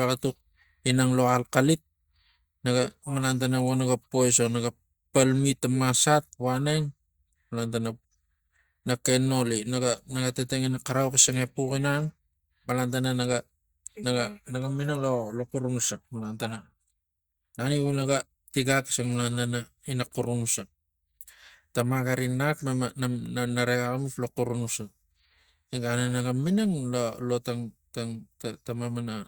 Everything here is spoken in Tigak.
vexatuk inang lo alaxalit naga tana naga poison naga palmit a masat vo aneng malan tana nak ken noli naga naga tatengina xarau xisang epuxgi nang malan tananaga naga naga minang lo xurun usa malan tana naniu nagatigak xisang malan na- na ina xurunusa. E gan naga minang lo- lo- lo tang tang tang ta malan